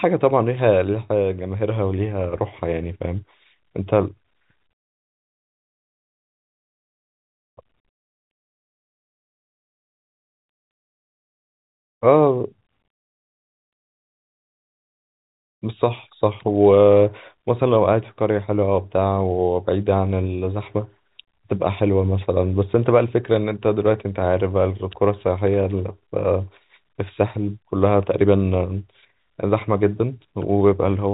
حاجه طبعا ليها ليها جماهيرها وليها روحها يعني فاهم انت اه مش صح صح ومثلا لو قاعد في قرية حلوة وبتاع وبعيدة عن الزحمة تبقى حلوة مثلا بس انت بقى الفكرة ان انت دلوقتي انت عارف بقى القرى السياحية اللي في اللي في الساحل كلها تقريبا زحمة جدا وبيبقى اللي هو